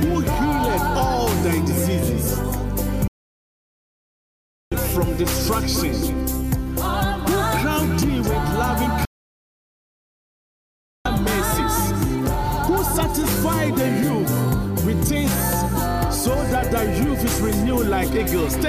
who healed all thy diseases, life from destruction mercies, who satisfy the youth with things so that the youth is renewed like eagles. Take